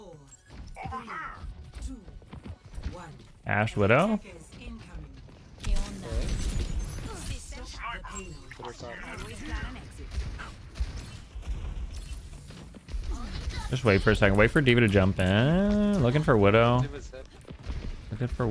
Ashe Widow? Just wait for a second. Wait for D.Va to jump in. Looking for Widow. Looking for